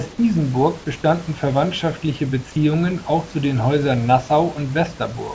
Isenburg bestanden verwandtschaftliche Beziehungen auch zu den Häusern Nassau und Westerburg.